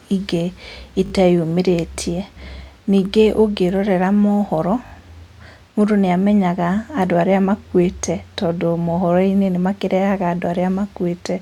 ingĩ iteyumĩrĩtie, ningĩ ũngĩrorera mohoro, mũndũ nĩamenyaga andũ arĩa makuĩte tondũ mohoroinĩ nĩmakĩreha andũ arĩa makuĩte,